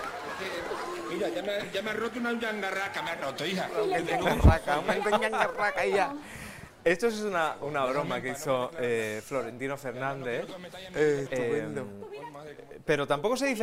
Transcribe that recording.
Mira, ya me, ya me ha roto una yangarraca, me ha roto, hija. Una una ñangarraca, hija. Esto es una, broma eh, que hizo eh, Florentino Fernández. estupendo. Eh, pero tampoco se